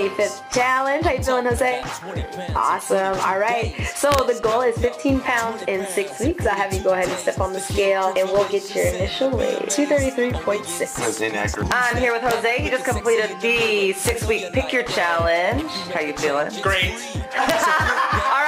25th challenge. How you doing, Jose? Awesome. All right. So the goal is 15 pounds in six weeks. I'll have you go ahead and step on the scale, and we'll get your initial weight, 233.6. I'm here with Jose. He just completed the six-week Pick Your Challenge. How you feeling? Great.